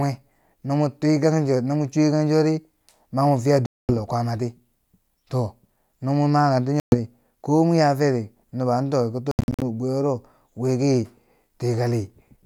no mo tikang cho, no mo chwyekang chori mani mwa fiya loh kwamati to no mo makenti nyori, ko mo yaa feri, nubo an tiki to bwe wuro wi ki tikali.